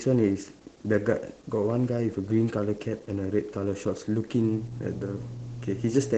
one is the g~ got one guy with a green colour cap and a red colour shorts looking at the okay he's just